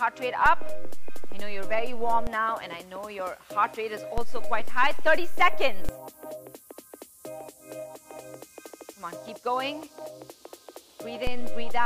heart rate up. You know you're very warm now and I know your heart rate is also quite high. 30 seconds. Come on, keep going. Breathe in, breathe